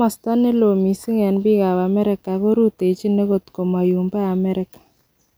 Komosto ne loo mising' en biik ab America korutechi ogot kumoyobo America.